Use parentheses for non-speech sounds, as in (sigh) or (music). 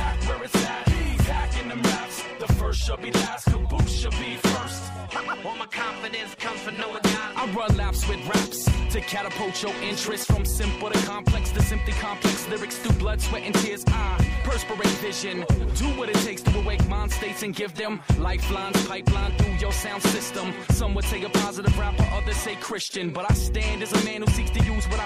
at where it's at. He's hacking the maps. The first shall be last. The booth shall be first. (laughs) All my confidence comes from knowing God. I run laps with raps to catapult your interest from simple to complex. The simply complex lyrics through blood, sweat, and tears. I ah, perspirate vision. Do what it takes to awake mind states and give them lifelines, pipeline through your sound system. Some would say a positive rapper, others say Christian. But I stand as a man who seeks to use what